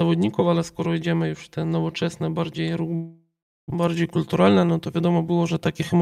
zawodników, ale skoro idziemy już te nowoczesne, bardziej rugby, bardziej kulturalne, no to wiadomo było, że takich